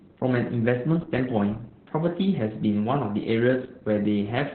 from an investment standpoint property has been one of the areas where they have